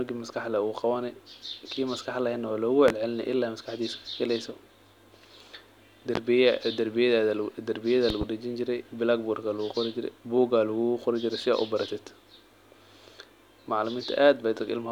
cunuga maskax le uu qawani, ki maskax lehena walogucelcelini ila maskaxdisa kagaleyso , darbiyada lagudajin jire, blackboard aa lagudajin jire, macaliminta ad bay